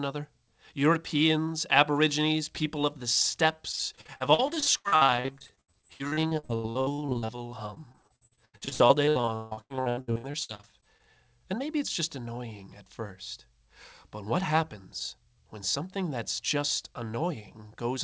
another, Europeans, Aborigines, people of the steppes, have all described hearing a low level hum. Just all day long, walking around doing their stuff. And maybe it's just annoying at first. But what happens when something that's just annoying goes